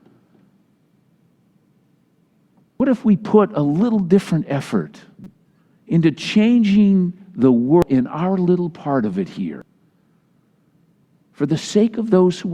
what if we put a little different effort into changing the world in our little part of it here for the sake of those who